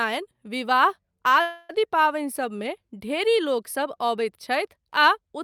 विवाह आदि पाबनिसबमे ढेरी लोकसब अबैत छथि आ